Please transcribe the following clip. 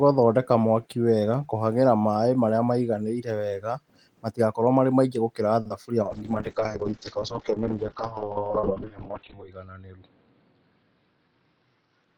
gũthondeka mwaki wega, kũhagĩra maĩ marĩa maiganĩire wega, matigakorwo marĩ maingĩ gũkĩra thaburia ngima ndĩkae gũitĩka ũcoke ũmĩruge kahora na ũmĩhe mwaki mũigananĩru.